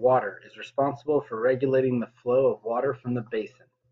Water is responsible for regulating the flow of water from the basin.